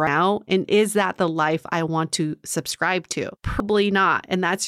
right now. And is that the life I want to subscribe to? Probably not. And that's